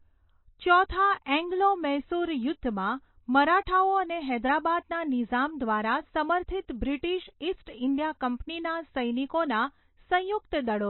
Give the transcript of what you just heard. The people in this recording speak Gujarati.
ચોથા એંગ્લો મૈસુર યુદ્ધમાં, મરાઠાઓ અને હૈદરાબાદના નિઝામ દ્વારા સમર્થિત બ્રિટિશ ઇસ્ટ ઇન્ડિયા કંપનીના સૈનિકોના સંયુક્ત દળોએ